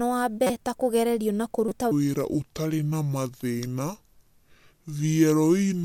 wa beta kũgererio na kũruta wĩra ũtarĩ na mathĩna, VLE